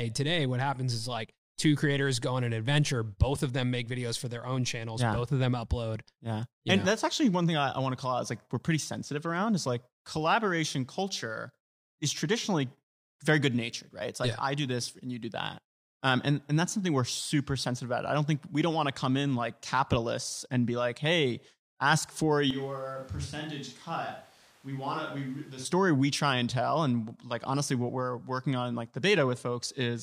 Today, what happens is like two creators go on an adventure. Both of them make videos for their own channels. Yeah. Both of them upload. Yeah. And know. that's actually one thing I, I want to call out is like we're pretty sensitive around is like collaboration culture is traditionally very good natured, right? It's like I do this and you do that. Um, and, and that's something we're super sensitive at. I don't think we don't want to come in like capitalists and be like, hey, ask for your percentage cut. We want to, we, the story we try and tell, and like honestly, what we're working on, like the beta with folks is